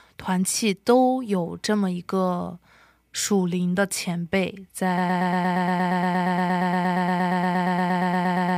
团契都有这么一个属灵的前辈在望